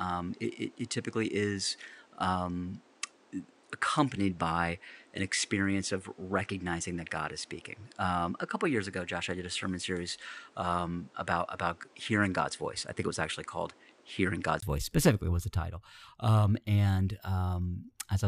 um, it, it, it, typically is um, accompanied by an experience of recognizing that God is speaking. Um, a couple years ago, Josh, I did a sermon series um, about about hearing God's voice. I think it was actually called "Hearing God's Voice." Specifically, was the title. Um, and um, as I